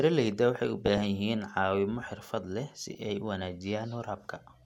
Beeralayda waxay u baahan yihiin caawimo xirfad leh si ay u wanaajiyaan waraabka.